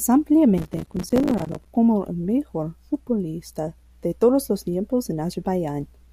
ampliamente considerado como el mejor futbolista de todos los tiempos de Azerbaiyán.